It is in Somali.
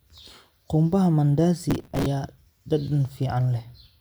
Qumbaha Mandasi ayaa dhadhan fiican leh.